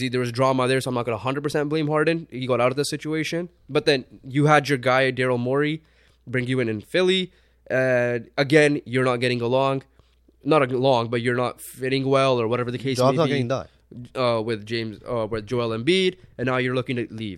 there was drama there, so I'm not going to 100% blame Harden. He got out of the situation. But then you had your guy, Daryl Morey, bring you in in Philly. And again, you're not getting along. Not along, but you're not fitting well or whatever the case Job's may not be. getting done uh, with James uh, with Joel Embiid, and now you're looking to leave.